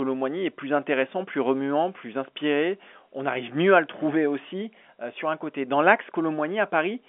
Colomboigny est plus intéressant, plus remuant, plus inspiré. On arrive mieux à le trouver aussi euh, sur un côté. Dans l'axe Colomboigny à Paris,